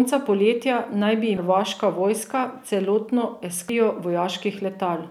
konca poletja naj bi hrvaška vojska celotno eskadriljo vojaških letal.